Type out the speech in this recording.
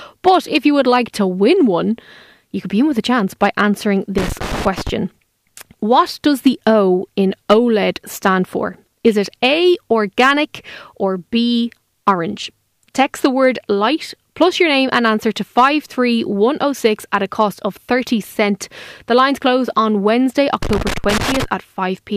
But if you would like to win one, you could be in with a chance by answering this question. What does the O in OLED stand for? Is it A, organic, or B, orange? Text the word light plus your name and answer to 53106 at a cost of 30 cent. The lines close on Wednesday, October 20th at 5